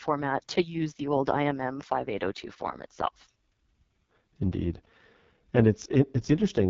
format to use the old IMM 5802 form itself. Indeed. And it's it's interesting